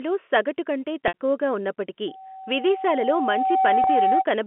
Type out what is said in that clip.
సగటు కంటే తక్కువగా ఉన్నప్పటికీ విదేశాలలో మంచి పనితీరును